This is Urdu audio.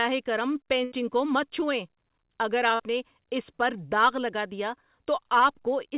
کرم پینٹنگ کو مت چھوئیں! اگر آپ نے اس پر داغ لگا دیا تو آپ کو